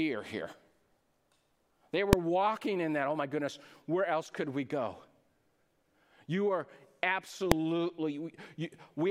fear here. They were walking in that. Oh my goodness, where else could we go? You are absolutely, we